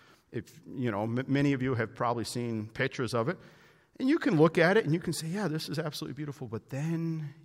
If, you know, m- many of you have probably seen pictures of it. And you can look at it and you can say, yeah, this is absolutely beautiful. But then